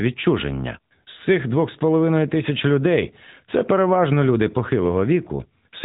відчуження. З цих 2,5 тисяч людей це переважно люди похилого віку.